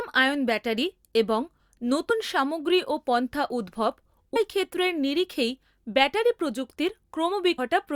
ion battery এবং নতুন সামগ্রী ও পন্থা উদ্ভব ক্ষেত্রের নিরিখেই ব্যাটারি প্রযুক্তির ক্রমবিকাশ ঘটা